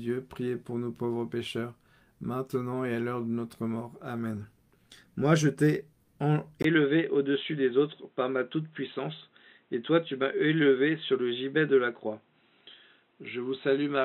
Dieu, priez pour nous pauvres pécheurs, maintenant et à l'heure de notre mort. Amen. Moi je t'ai élevé au-dessus des autres par ma toute puissance, et toi tu m'as élevé sur le gibet de la croix. Je vous salue Marie,